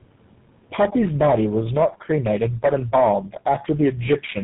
Poppaea's body was not cremated but embalmed, after the Egyptian